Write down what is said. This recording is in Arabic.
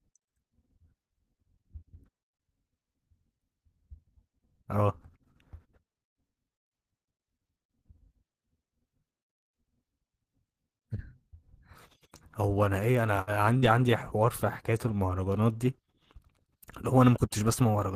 اهو هو انا ايه انا عندي عندي حوار في حكايه المهرجانات دي اللي هو انا ما كنتش بسمع مهرجانات